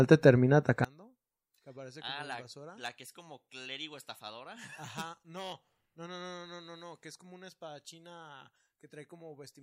te termina atacando. Que aparece como ah, la, La que es como clérigo estafadora. Ajá, no. No, no, no, no, no, no. Que es como una espadachina que trae como